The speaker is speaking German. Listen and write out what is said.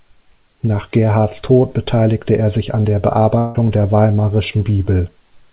Nach Gerhards Tod beteiligte er sich an der Bearbeitung der Weimarischen Bibel.